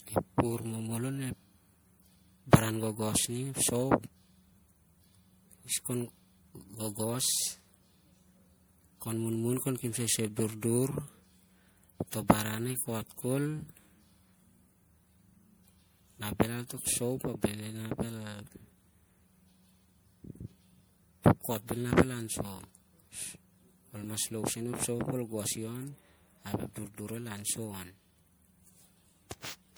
Ep wuvur momol onep baran gogos ning ep sop, khon munmun khon kopsoi ep durdur, ap toh baran nah ikot kho. Nah belal tok sop ap bhel inap el- ep kot bhel inap khon ansau ol mas lou sen- ep sop ap ol gosi on- ap ep durdur el ansau.